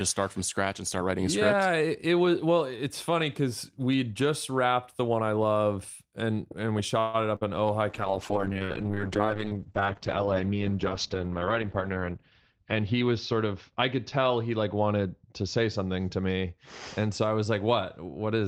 just start from scratch and start writing a script? Yeah, it, it was. Well, it's funny because we had just wrapped the one I love, and and we shot it up in Ojai, California, and we were driving back to L.A. Me and Justin, my writing partner, and and he was sort of i could tell he like wanted to say something to me and so i was like what what is